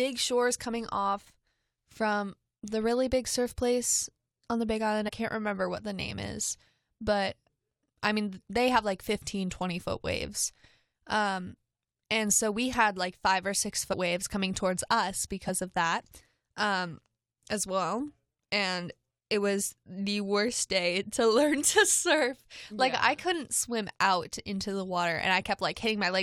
big shores coming off from the really big surf place on the Big Island. can't remember what the name is, but I mean, they have like 15, 20 foot waves. Um, and so we had like five or six foot waves coming towards us because of that um, as well. And it was the worst day to learn to surf. Like, yeah. I couldn't swim out into the water and I kept like hitting my legs